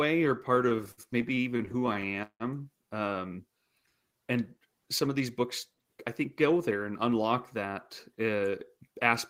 way, or part of maybe even who I am. Um, and some of these books, I think, go there and unlock that uh, aspect